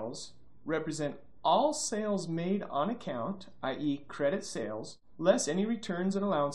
represent all sales made on account, i.e. credit sales, less any returns and allowances